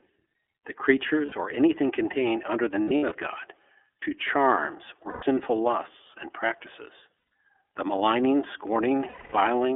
the creatures or anything contained under the name of God, to charms or sinful lusts and practices, the maligning, scorning, reviling,